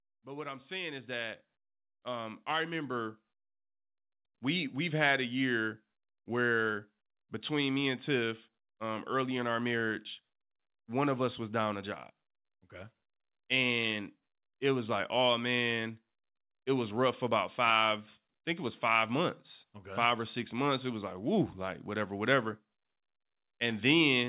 But what I'm saying is that um I remember we we've had a year where between me and Tiff, um, early in our marriage, one of us was down a job. Okay. And it was like, oh man, it was rough for about five, I think it was five months. Okay. Five or six months. It was like, woo, like whatever, whatever. And then,